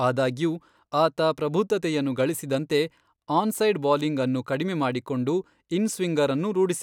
ಆದಾಗ್ಯೂ, ಆತ ಪ್ರಬುದ್ಧತೆಯನ್ನು ಗಳಿಸಿದಂತೆ, ಆನ್ ಸೈಡ್ ಬೌಲಿಂಗ್ಅನ್ನು ಕಡಿಮೆ ಮಾಡಿಕೊಂಡು ಇನ್ ಸ್ವಿಂಗರ್ಅನ್ನೂ